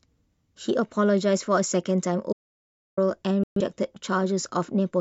he apologised for A second time over quarrel and rejected charges of